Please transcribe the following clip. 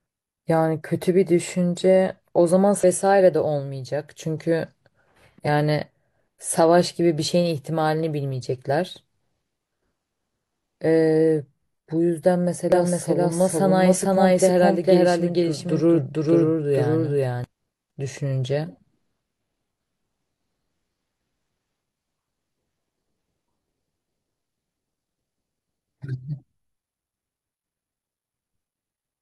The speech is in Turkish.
Yani kötü bir düşünce o zaman vesaire de olmayacak. Çünkü Yani savaş gibi bir şeyin ihtimalini bilmeyecekler. Ee, bu yüzden mesela savunma sanayisi komple herhalde gelişimi dur- durur dururdu yani düşününce.